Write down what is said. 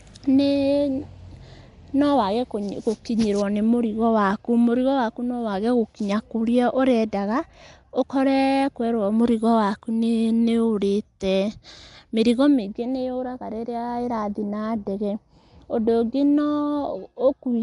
nĩ nowage kũnyi gũkinyĩrwo nĩ mũrigo waku, mũrigo waku nowage gũkinya kũrĩa ũrendaga, ũkore kwerwo mũrigo waku nĩ nĩ ũrĩte, mĩrigo maingĩ nĩ yũraga rĩra ĩrathi na ndege, ũndũ ũngĩ no ũkui,